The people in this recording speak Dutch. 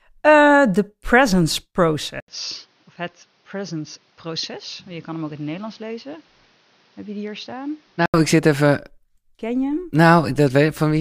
Eh, The Presence Process. Of het Presence Proces. Je kan hem ook in het Nederlands lezen. Heb je die hier staan? Nou, ik zit even... Ken je hem? Nou, dat weet... van wie